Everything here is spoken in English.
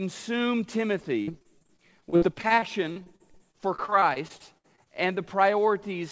consume Timothy with the passion for Christ and the priorities